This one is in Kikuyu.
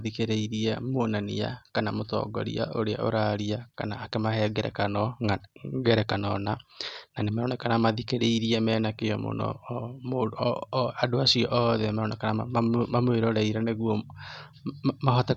mathikĩrĩirie muonania kana mũtongoria ũrĩa ũrariana, akĩmahe ngerekano na. Na maroneka mathikĩrĩirie mena kĩo mũno. Andũ acio othe maroneka mamwĩroreire nĩguo mahote